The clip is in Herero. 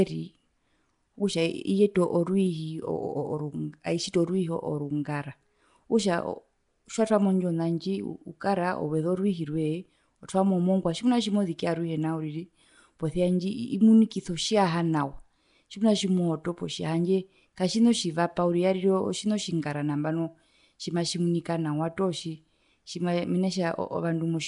kerii iyeta orwiihi aitjiti orwiihi orungara okutja tjiwatwamo indjo nandji ukara oweza orwiihi rwee otwamo mongwa tjimuna tjimoziki aruhe nao uriri posia ndji imunikisa otjiyaha nawa tjimuna tjimooto potjiyaha handje katjina otjivapa uriri yarire otjina otjingara nambano tjimatjimunika nawa toho tjima tji mena kutja ovandu